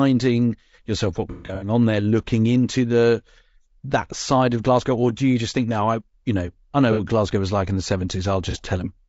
reminding yourself what was going on there, looking into the that side of Glasgow, or do you just think now I, you know, I know what Glasgow was like in the seventies. I'll just tell him.